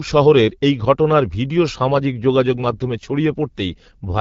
শহরের এই ঘটনার ভিডিও সামাজিক যোগাযোগমাধ্যমে ছড়িয়ে পড়তেই